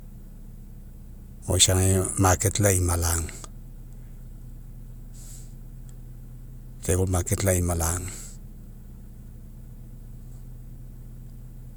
o isagai aga, laima lagu. laima lagu,